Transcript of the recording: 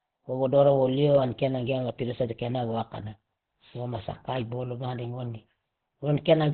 wo doro wo lio ankia nanga giama wa tiodosi aje kiana wa akana woma sakai bolo maha de ngone lo ankia nanga